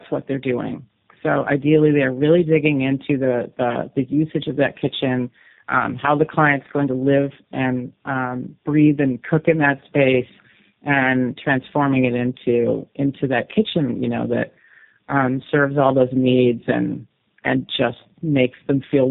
what they're doing. So ideally, they're really digging into the the, the usage of that kitchen, um, how the client's going to live and um, breathe and cook in that space, and transforming it into into that kitchen. You know that um, serves all those needs and and just makes them feel